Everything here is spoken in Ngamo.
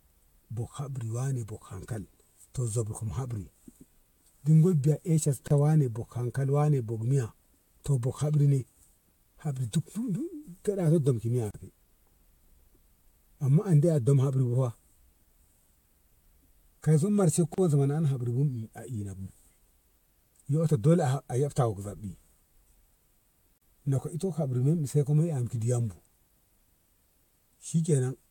bo habri wane bo hankal to zobon ko habri inko biya eshes wane bob hankal wane bob miya to bob habri ne habri du du gaɗa ko don ki miya amma andi ye a dom habri bu ba kaiso mershe yo han habri bu ina bu yo dole ayob to habri yo ka iko habri bu se ka moi ta diyyan ni shi ke nan